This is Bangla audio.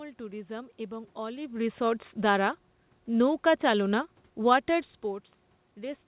ট্যুরিজম এবং অলিভ রিসর্ট্স দ্বারা নৌকা চালনা, ওয়াটার স্পোর্টস,